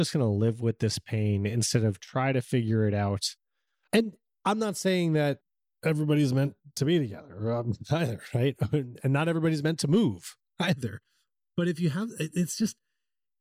just going to live with this pain instead of try to figure it out. And I'm not saying that everybody's meant to be together um, either, right? and not everybody's meant to move either. But if you have, it's just,